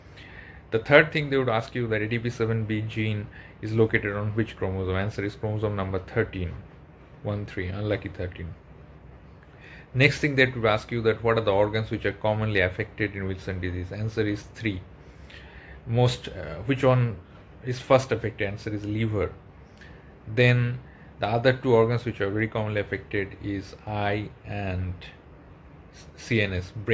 The third thing they would ask you that ATP7B gene is located on which chromosome? Answer is chromosome number 13, 13, 3, unlucky 13. Next thing they would ask you that what are the organs which are commonly affected in Wilson disease? Answer is 3. Most, uh, which one is first affected? Answer is liver. Then the other two organs which are very commonly affected is eye and CNS,